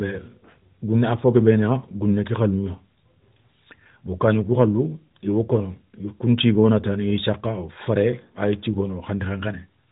bé goune ké a fo guébé kéna gouné ké khalou gna bon kani kou khalou iwa kono i kountigona ta ni féré ay tigono kha anti khénkhéné